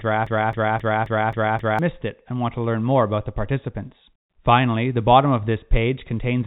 missed it and want to learn more about the participants. Finally, the bottom of this page contains